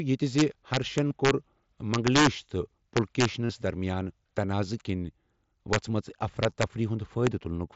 یِتہِ زِ ہرشن کوٚرمنگلیش تہٕ پُلکیشنس درمِیان تناضہٕ کِنہِ ووژھٕ مٕژِ افراتفری ہُند فٲیدٕ تُلنُک